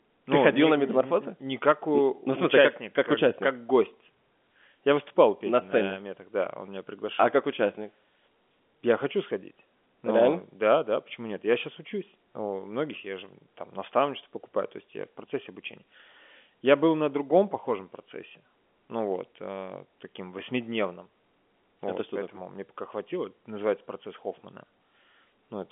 Ты ну, ходил не, на метаморфозы? Не как у, ну, в смысле, участник. Как, как участник? Как, гость. Я выступал у Пети на сцене. На метах, да, он меня приглашал. А как участник? Я хочу сходить. Ну, Да, да, почему нет? Я сейчас учусь. У многих я же там наставничество покупаю, то есть я в процессе обучения. Я был на другом похожем процессе, ну вот, э, таким восьмидневным. Вот, это что поэтому такое? мне пока хватило. Это называется процесс Хоффмана. Ну, это